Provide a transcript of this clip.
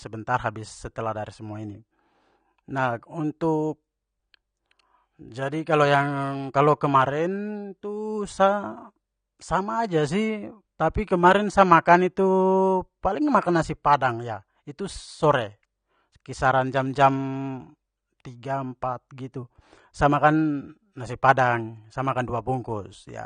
sebentar habis setelah dari semua ini. Nah, untuk- jadi kalau yang- kalo kemarin tuh sa sama aja sih, tapi kemarin sa makan itu paling makan nasi padang ya. Itu sore, kisaran jam-jam tiga, empat begitu. Sa makan nasi padang, sa makan dua bungkus, ya